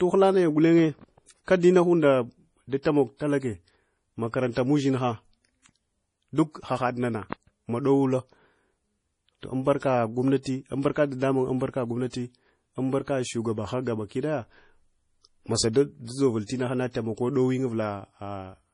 kadu inunda datamok tuka lagye makaranta mushinha ɗuk hah aɗnana maɗowula toh ambarka gonmati ambarka dadamun, ambarka gomnati ambarka shugabaha gabakidaye masa da ɗzovul tinahana dowuyun uvula